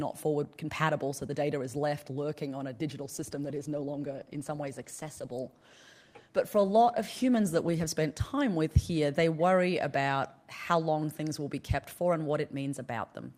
not forward compatible, so the data is left lurking on a digital system that is no longer, in some ways, accessible. But for a lot of humans that we have spent time with here, they worry about how long things will be kept for and what it means about them.